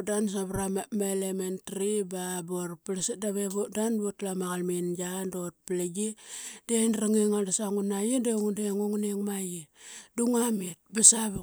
utdan savara ma elementry ba bura parlsat. Davip utdan i utla ma qakmingia dut plingi den da ra ngingarl sa ngua na qi de ngua de nguning ma qi da ngua mit ba savuk